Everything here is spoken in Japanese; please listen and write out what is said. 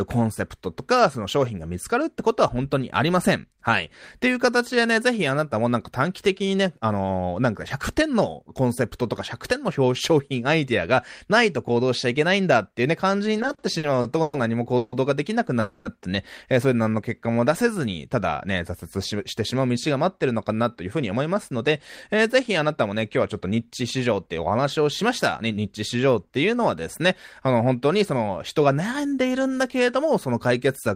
コンセプトとか、その商品が見つかるってことは本当にありません。はい。っていう形でね、ぜひあなたもなんか短期的にね、あのー、なんか100点のコンセプトとか100点の商品アイデアがないと行動しちゃいけないんだっていうね、感じになってしまうと何も行動ができなくなってね、えー、それ何の結果も出せずに、ただね、挫折してしまう道が待ってるのかなというふうに思いますので、えー、ぜひあなたもね、今日はちょっとニッチ市場っていうお話をしました。ね、ニッチ市場っていうのはですね、あの、本当にその人が悩んででいるんだけれども、その解決策